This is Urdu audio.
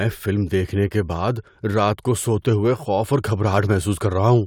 فلم دیکھنے کے بعد رات کو سوتے ہوئے خوف اور گھبراہٹ محسوس کر رہا ہوں۔